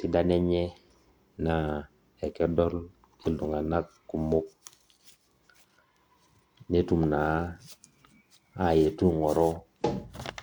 esidano enye akedol ltunganak kumok netum na ainyangu